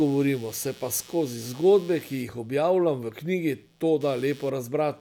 govorimo, se pa skozi zgodbe, ki jih objavljam v knjigi, to da lepo razbrati.